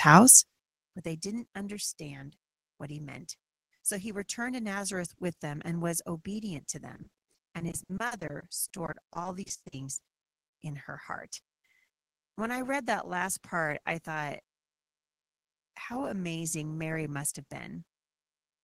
house? But they didn't understand what he meant. So he returned to Nazareth with them and was obedient to them. And his mother stored all these things in her heart. When I read that last part, I thought, how amazing Mary must have been.